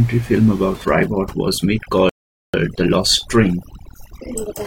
film about Ribot was made, called "The Lost String".